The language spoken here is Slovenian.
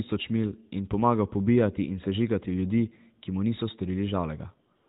tisoč milj in pomagal pobijati in sežigati ljudi, ki mu niso storili žalega.